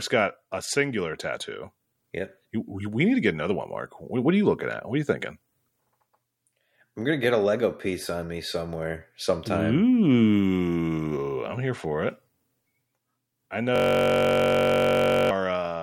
got a singular tattoo. Yep. You, we need to get another one, Mark. What, what are you looking at? What are you thinking? I'm gonna get a Lego piece on me somewhere sometime. Ooh, I'm here for it. I know are uh,